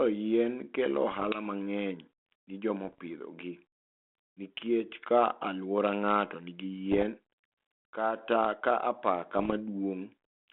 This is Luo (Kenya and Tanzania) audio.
yien kelo ohala mang'eny ni jomo opidhogi nikech ka aluora ng'ato nigi yien kata ka apaka maduong'